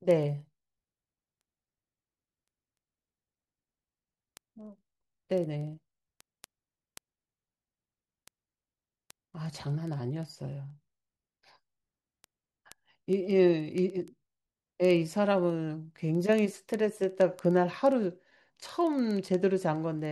네, 어, 네네. 아, 장난 아니었어요. 이, 이, 이, 예, 이 사람은 굉장히 스트레스 했다. 그날 하루 처음 제대로 잔 건데